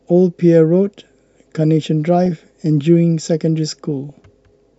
Old Pier Road Carnation Drive and Juying Secondary School